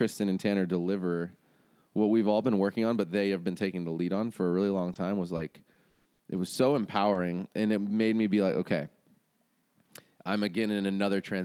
Kristen and Tanner deliver what we've all been working on, but they have been taking the lead on for a really long time, was like it was so empowering, and it made me be like, okay, I'm again in another